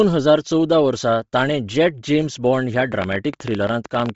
हजार चवदा वर्सा, ताणें जॅट जेम्स बॉण्ड ह्या ड्रामाटीक थ्रिलरांत काम